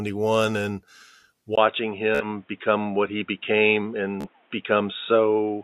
and watching him become what he became and become so